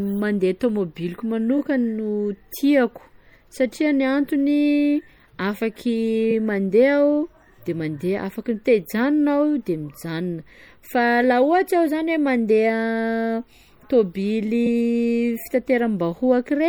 m- mandeha tômôbiliko manokany no tiako satria ny antony afaky mandeha aho de mandeha, afaky ny te hijanona aho de mijanona fa laha ohatsy aho zany hoe mandeha tômbily fitateram-bahoaka